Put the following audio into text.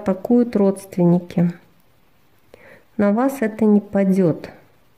атакуют родственники. На вас это не падет.